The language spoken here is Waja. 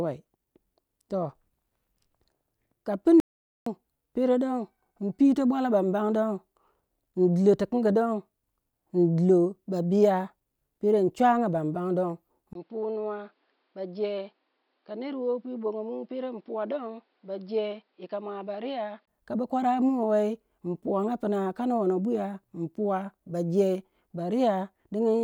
Toh ka pun don in pito bwala in dilo tikingi don in dilo ba biya pero in chuanya bamban don in pu nuwa ba je ka ner wo pwi bongomu pere in puwa don ba je yikamua ba riya ka bokwara mua wei in puwange puma kana wono buya ba je ba riya dingin